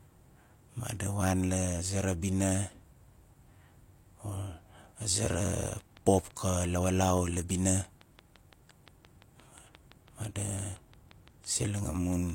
madi wan la zera bina ma- ma zera pop ka lawalau la bina made seleng amun